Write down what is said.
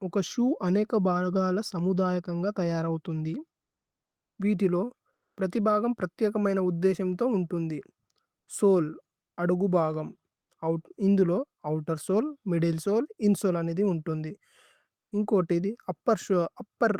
യുക്ക ശൂ അനേക് ബാലഗല സമുദയകന്ഗ തയരവ്ഥുന്ദി। വിതി ലോ പ്രതി ബഗമ് പ്രഥിയകമയന ഉദ്ദേസേമ്തോ ഉന്ദുന്ദി। സോല്, അദുഗു ബഗമ്। ഇന്ദു ലോ outer sole, middle sole, insole നിദി ഉന്ദുന്ദി। യുന്കോതിദി, ഉപ്പേര്, ഉപ്പേര്,